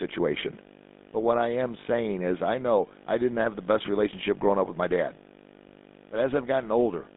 situation. But what I am saying is, I know I didn't have the best relationship growing up with my dad. But as I've gotten older,